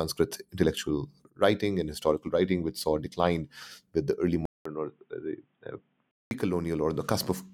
sanskrit intellectual writing and historical writing which saw decline with the early modern or the uh, pre-colonial or the cusp of